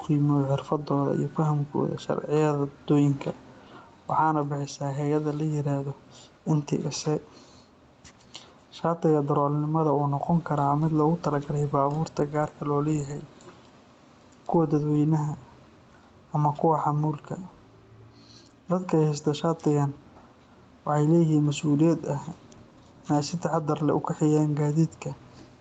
qiimeeyo xirfadooda iyo fahamkooda sharciyada waddooyinka, waxaana bixisa hay’adda la yiraahdo NTSA. Shatiga darawalnimada wuxuu noqon karaa mid loogu talagalay baabuurta gaarka loo leeyahay, kuwa dadweynaha, ama kuwa xamuulka. Dadka haysta shatigan waxay leeyihiin masuuliyad ah inay si taxaddar leh u kaxeeyaan gaadiidka